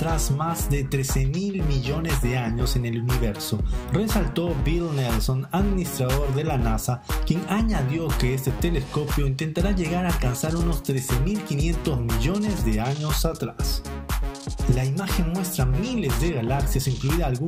atrás más de 13.000 millones de años en el universo, resaltó Bill Nelson, administrador de la NASA, quien añadió que este telescopio intentará llegar a alcanzar unos 13.500 millones de años atrás. La imagen muestra miles de galaxias, incluida alguna